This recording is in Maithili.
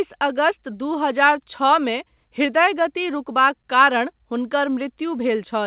अगस्त दू हजार छओ मे हृदय गति रुकबाक कारण हुनकर मृत्यु भेल छल।